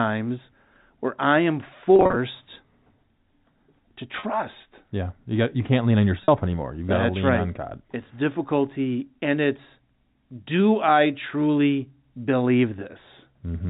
times where I am forced to trust. Yeah. You got you can't lean on yourself anymore. You've got That's to lean right. on God. It's difficulty and it's do I truly believe this? Mm-hmm.